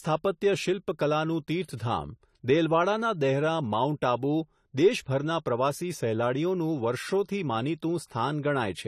સ્થાપત્ય શિલ્પ કલાનું તિર્થધામ, દેલવાડાના દહેરાં માઉન્ટ આબુ, દેશભરના પ્રવાસી સહેલાણીઓનું વર્ષોથી માનીતું, સ્થાન ગણાય છે.